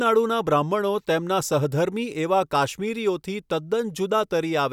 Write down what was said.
તમીલનાડુના બ્રાહ્મણો તેમના સહધર્મિ એવા કાશ્મીરીઓથી તદ્દન જુદા તરી આવે